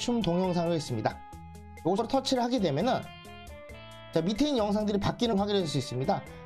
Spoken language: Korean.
동영상을 있습니다 요거 터치를 하게 되면은 자 밑에 있는 영상들이 바뀌는 걸 확인할 수 있습니다